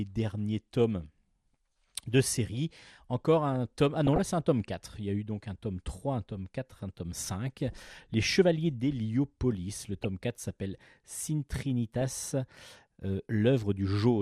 derniers tomes de série. Encore un tome. Ah non, là c'est un tome 4. Il y a eu donc un tome 3, un tome 4, un tome 5. Les Chevaliers d'Héliopolis. Le tome 4 s'appelle Sintrinitas, euh, l'œuvre du jaune.